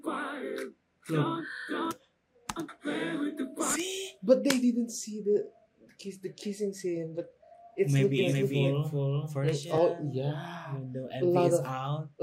no. But they didn't see the kiss the kissing scene, but it's maybe like, in full version. Oh yeah, when the MV is out. A